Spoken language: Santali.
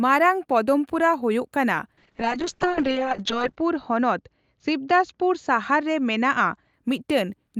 ᱢᱟᱨᱟᱝ ᱯᱚᱫᱚᱢᱯᱩᱨᱟ ᱦᱳᱭᱳᱜ ᱠᱟᱱᱟ ᱨᱟᱡᱽᱛᱷᱟᱱ ᱨᱮᱭᱟᱜ ᱡᱚᱭᱯᱩᱨ ᱦᱚᱱᱚᱛ ᱥᱤᱵᱫᱟᱥᱯᱩᱨ ᱥᱟᱦᱟᱨ ᱨᱮ ᱢᱮᱱᱟᱜᱼᱟ ᱢᱤᱫᱴᱟᱝ